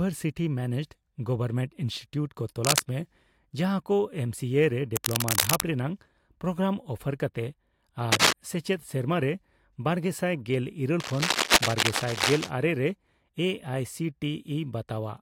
University managed government institute ᱠᱚ ᱛᱚᱞᱟᱥ ᱢᱮ ᱡᱟᱦᱟᱠᱚ ᱮᱢᱥᱤᱮ ᱨᱮ ᱰᱤᱯᱞᱳᱢᱟ ᱫᱷᱟᱯ ᱨᱮᱱᱟᱜ ᱯᱨᱳᱜᱨᱟᱢ ᱚᱯᱷᱟᱨ ᱠᱟᱛᱮ ᱟᱨ ᱥᱮᱪᱮᱫ ᱥᱮᱨᱢᱟᱨᱮ ᱵᱟᱨᱜᱮᱥᱟᱭ ᱜᱮᱞ ᱤᱨᱟᱹᱞ ᱠᱷᱚᱱ ᱵᱟᱨᱜᱮᱥᱟᱭ ᱜᱮᱞᱟᱨᱮ ᱨᱮ A I C T E ᱵᱟᱛᱟᱣᱟᱜ ᱾